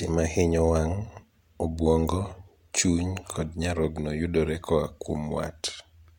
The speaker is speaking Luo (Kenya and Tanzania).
mahinyo wang', obwongo, chuny kod nyarogno yudore koa kuom wat?